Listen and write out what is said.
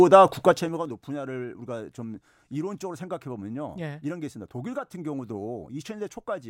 국가 채무가 높으냐를 우리가 좀 이론적으로 생각해 보면요. 예. 이런 게 있습니다. 독일 같은 경우도 2000년대 초까지요.